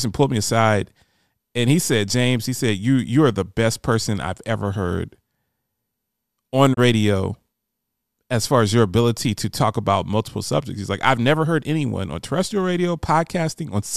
pulled me aside and he said, James, he said, you you are the best person I've ever heard on radio as far as your ability to talk about multiple subjects. He's like, I've never heard anyone on terrestrial radio, podcasting, on